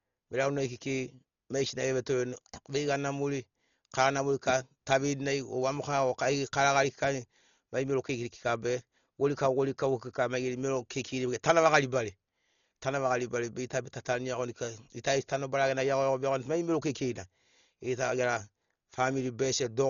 veraunagi kekei maigesina evetoreni veiga namori kara namori kika taveirini o vamoko o mai mero keiri kika be gorikau gorikau kika ma geri mero kekeiri tagana vagaribari tagana vagaribari be gita bita tanu iagoni kika gita aigesi tanobara gena iago iago be iagoni nai mero kekeirina gita gera family bese